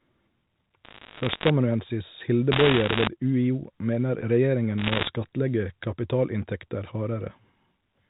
Førsteamanuensis Hilde Bojer ved UiO mener regjeringen må skattlegge kapitalinntekter hardere.